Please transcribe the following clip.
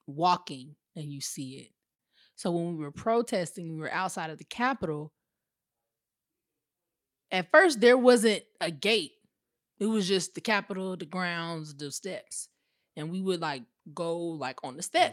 walking and you see it. So when we were protesting, we were outside of the Capitol. At first, there wasn't a gate. It was just the Capitol, the grounds, the steps and we would like go like on the steps.